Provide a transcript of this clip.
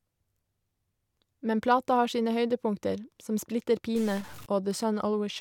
Men plata har sine høydepunkter, som «Splitter pine» og «The Sun Always